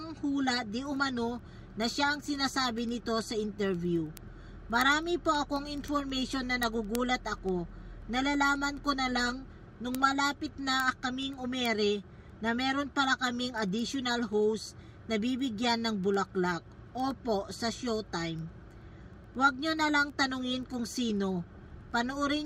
hula di umano na siya ang sinasabi nito sa interview. Marami po akong information na nagugulat ako. Nalalaman ko na lang nung malapit na kaming umere na meron para kaming additional host na bibigyan ng bulaklak. Opo, sa showtime. Huwag nyo na lang tanungin kung sino. Panoorin